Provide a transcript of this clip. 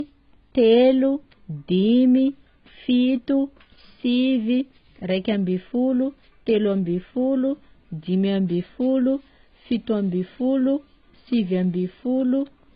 telo, dimy, fito, sivy, raika ambifolo, telo ambifolo, dimy ambifolo, fito ambifolo, sivy ambifolo,